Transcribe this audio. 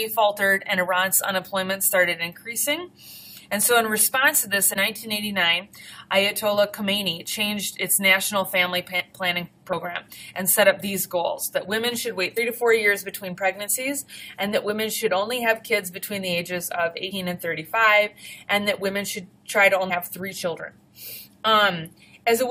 faltered and Iran's unemployment started increasing. And so, in response to this, 1989, Ayatollah Khomeini changed its national family planning program and set up these goals that women should wait three to four years between pregnancies, and that women should only have kids between the ages of 18 and 35, and that women should try to only have three children. Um, as a